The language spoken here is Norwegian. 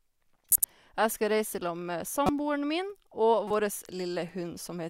Jeg skal reise i lag med samboeren min og vårres lille hund som